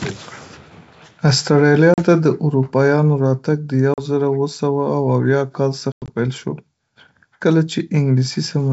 استرالیا ته د اروپایانو راتګ د یو زره اوه سوه او اویا کال څخه پیل شو، کله چې انګلیسي